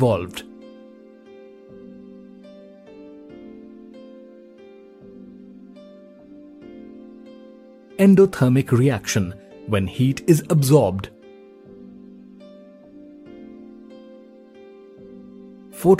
evolved. Endothermic reaction, when heat is absorbed.